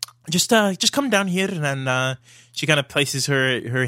just uh, just come down here, and then uh, she kind of places her her